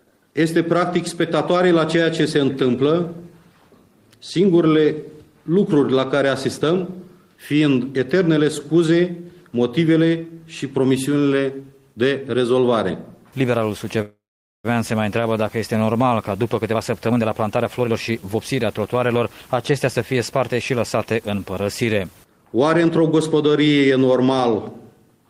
este practic spectatoare la ceea ce se întâmplă. Singurele lucruri la care asistăm, fiind eternele scuze, motivele și promisiunile de rezolvare. Liberalul sucevean se mai întreabă dacă este normal ca după câteva săptămâni de la plantarea florilor și vopsirea trotuarelor, acestea să fie sparte și lăsate în părăsire. Oare într-o gospodărie e normal